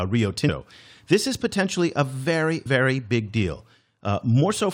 Rio Tinto. This is potentially a very, very big deal. Uh, more so